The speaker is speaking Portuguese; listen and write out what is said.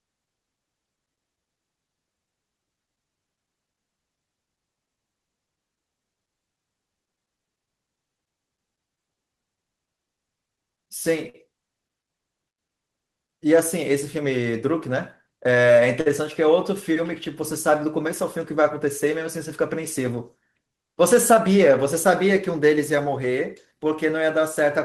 Sim, e assim, esse filme Druk, né? É é interessante que é outro filme que, tipo, você sabe do começo ao fim o que vai acontecer, e mesmo assim você fica apreensivo. Você sabia, você sabia que um deles ia morrer porque não ia dar certa